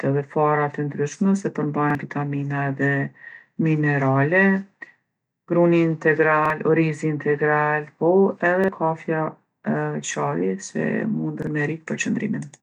edhe farat e ndryshme se përmbajnë vitamina edhe minerale, gruni integral, orizi integral, po edhe kafja edhe qaji se munden me rrit përqëndrimin.